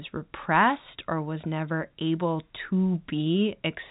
repressed or was never able to be